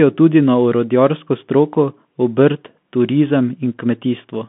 tudi na orodjarsko stroko, obrt, turizem in kmetijstvo.